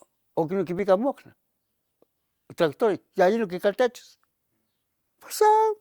ocniquivica moc n tractor ya inon quicaltechos pos ah,